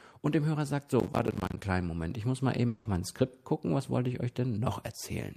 und dem Hörer sagt, so, wartet mal einen kleinen Moment, ich muss mal eben mein Skript gucken, was wollte ich euch denn noch erzählen?